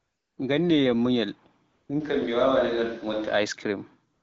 Ngannee yam munyal miin kam mi waawaa non no ɗum watta ice cream